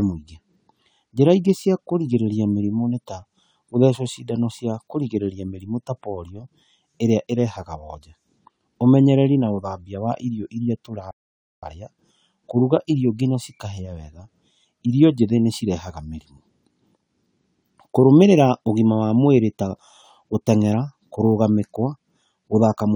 mũingĩ. Njĩra ingĩ cia kũrigĩrĩria mĩrimũ ta Polio ĩrĩa ĩrehaga wonje. Ũmenyereri na ũthambia wa irio irĩa tũrarĩa, kũruga irio nginya cikahĩa wega, irio njĩthĩ nĩ cirehaga mĩrimũ. Kũrũmĩrĩra ũgima wa mwĩrĩ ta gũtengera, kũrũga mĩkwa, gũthaka